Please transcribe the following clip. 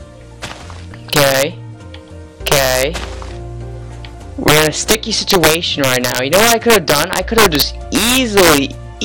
Okay. Okay. We're in a sticky situation right now. You know what I could have done? I could have just easily,